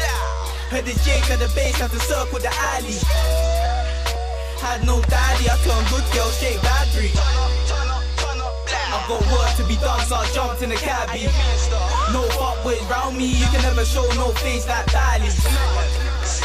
Heard the Jake at the base, have to circle the alley. Had no daddy, I turned good girl straight battery. I've got work to be done, so I jumped in the cabby. No fuckboys round me, you can never show no face like Bally.